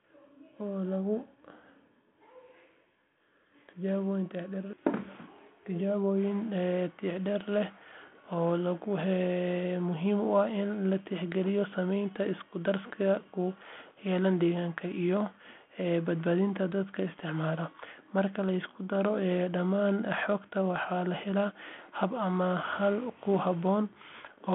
oo lagu cabirayo muddada uu miro ahaan karo mid cusub oo tayo leh, iyadoo la hubinayo in isku-darkaasi uusan waxyeello u geysan dhadhanka, midabka, iyo nafaqada miraha. Sidoo kale, waxaa muhiim ah in la tixgeliyo saameynta isku-darkaasi ku leeyahay deegaanka iyo badbaadada dadka isticmaala. Marka la isku daro dhammaan xogtaan, waxaa la helaa hab ama xal ku habboon